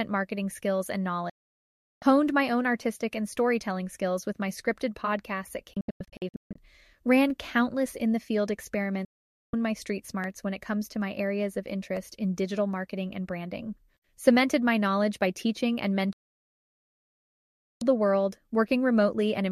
marketing skills and knowledge. Honed my own artistic and storytelling skills with my scripted podcasts at Kingdom of Pavement ran countless in the field experiments my street smarts when it comes to my areas of interest in digital marketing and branding, cemented my knowledge by teaching and mentoring the world, working remotely and